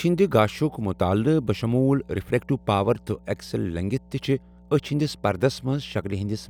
ہٕنٛدِ گاشُک مُطالعہ بشمول رِفرٛیکٹِو پاور تہٕ ایكسیل لیٚنٛگتھ تہِ چِھ أچھ ہِنٛدِس پردس منٛز شکلہِ ہِنٛدِس